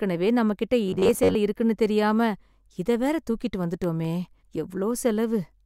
ஏற்கனவே நம்மகிட்ட இதே சேலை இருக்குன்னு தெரியாம இத வேற தூக்கிட்டு வந்துட்டோமே. எவ்ளோ செலவு.